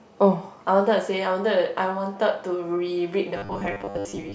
oh I wanted to say I wanted I wanted to reread the whole Harry Potter series